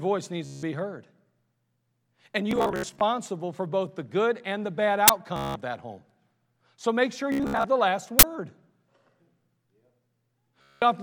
voice needs be heard. And you are responsible for both the good and the bad outcomes of that home. So make sure you have the last word. often